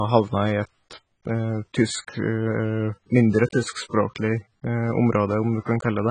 havna i et tysk mindre tyskspråklig område, om du kan kalle det det.